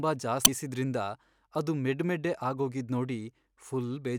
ಜಾಸ್ತಿ ಬೇಯ್ಸಿದ್ರಿಂದ ಅದು ಮೆಡ್ಮೆಡ್ಡೆ ಆಗೋಗಿದ್ ನೋಡಿ ಫುಲ್